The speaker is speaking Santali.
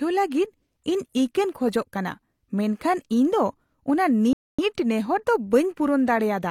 ᱞᱟᱹᱜᱤᱫ ᱤᱧ ᱤᱠᱟᱹᱧ ᱠᱷᱚᱡᱚᱜ ᱠᱟᱱᱟ, ᱢᱮᱱᱠᱷᱟᱱ ᱤᱧ ᱫᱚ ᱚᱱᱟ ᱱᱤᱴ ᱱᱮᱦᱚᱨ ᱫᱚ ᱵᱟᱹᱧ ᱯᱩᱨᱩᱱ ᱫᱟᱲᱮᱭᱟᱫᱟ